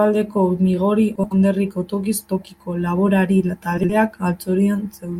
mendebaldeko Migori konderriko tokiz tokiko laborari taldeak galtzorian zeuden.